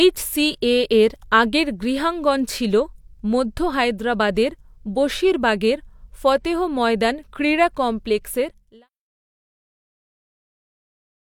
এইচসিএর আগের গৃহাঙ্গন ছিল মধ্য হায়দ্রাবাদের বশিরবাগের ফতেহ ময়দান ক্রীড়া কমপ্লেক্সের লাল বাহাদুর শাস্ত্রী স্টেডিয়াম।